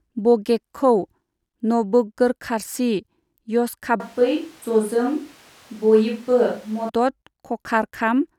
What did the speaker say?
बगेखहौ नबोगबोरखारची यहसखाबबै जजों बयिबबो मदद खखारखाम